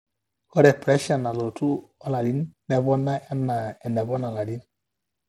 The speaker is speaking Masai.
ore pressure nalotu olarin nepona enaa enepona ilarin